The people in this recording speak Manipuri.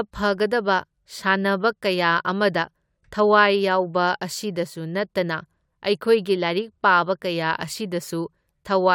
ꯐꯒꯗꯕ ꯁꯥꯟꯅꯕ ꯀꯌꯥ ꯑꯃꯗ ꯊꯋꯥꯏ ꯌꯥꯎꯕ ꯑꯁꯤꯗꯁꯨ ꯅꯠꯇꯅ ꯑꯩꯈꯣꯏꯒꯤ ꯂꯥꯏꯔꯤꯛ ꯄꯥꯕ ꯀꯌꯥ ꯑꯁꯤꯗꯁꯨ ꯊꯋꯥꯏ